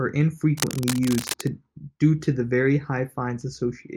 are infrequently used due to the very high fines associated.